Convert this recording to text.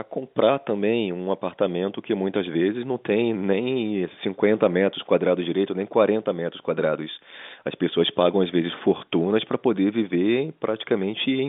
comprar também um apartamento que muitas vezes não tem nem 50 metros quadrados direito, nem 40 metros quadrados. As pessoas pagam às vezes fortunas para poder viver em- praticamente em